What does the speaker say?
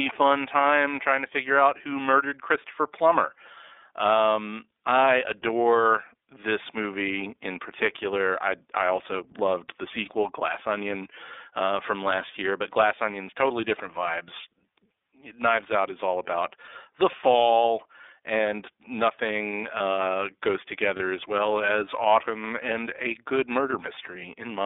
fun time trying to figure out who murdered Christopher Plummer. Um, I adore this movie in particular. I I also loved the sequel Glass Onion uh, from last year, but Glass Onion's totally different vibes. Knives Out is all about the fall, and nothing uh, goes together as well as autumn and a good murder mystery, in my